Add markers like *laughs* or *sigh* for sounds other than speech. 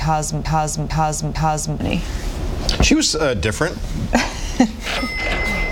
Penney. She was uh, different. *laughs*